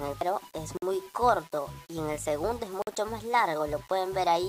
el primero es muy corto y en el segundo es mucho más largo, lo pueden ver ahí